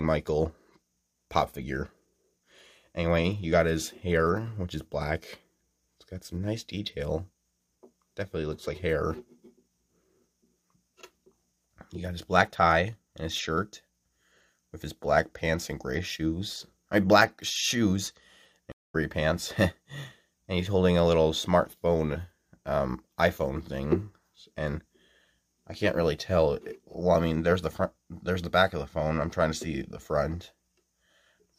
Michael pop figure. Anyway, you got his hair, which is black. It's got some nice detail. Definitely looks like hair. You got his black tie and his shirt with his black pants and gray shoes. my black shoes and gray pants. and he's holding a little smartphone, um, iPhone thing. And I can't really tell. Well, I mean, there's the front, there's the back of the phone. I'm trying to see the front.